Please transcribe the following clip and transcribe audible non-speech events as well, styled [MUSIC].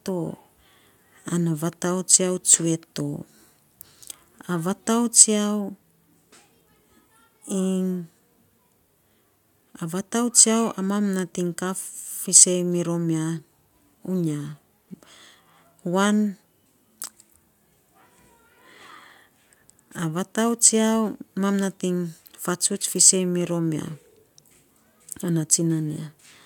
ana vatau tsiau tsue to, a [NOISE] vatau tsiau iny, a vatau tsiau mam natiny kaa [HESITATION] fiisen mirom uya one [NOISE] vatau tsiau mam natiny fatsuts fiisen mirom ya, tsue e tsinan ya.